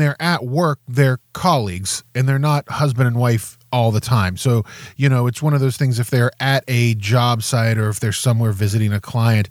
they're at work, they're colleagues and they're not husband and wife all the time. So, you know, it's one of those things if they're at a job site or if they're somewhere visiting a client,